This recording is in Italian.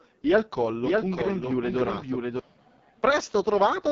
e al collo un grembiule dorato. Presto trovato lo